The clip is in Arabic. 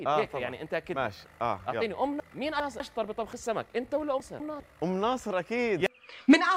آه هيك يعني انت اكيد ماشي اه اعطيني ام ناصر مين اشطر بطبخ السمك انت ولا ام ناصر ام ناصر اكيد من